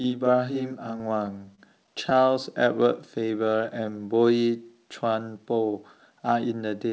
Ibrahim Awang Charles Edward Faber and Boey Chuan Poh Are in The